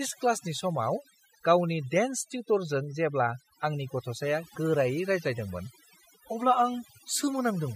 क्लासनि समाव गावनि डेन्स टिउटरजों जेब्ला आंनि गथ'साया गोरायै रायज्लायदोंमोन अब्ला आं सोमो नांदोंमोन।